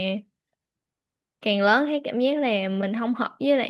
càng lớn thấy cảm giác là mình không hợp với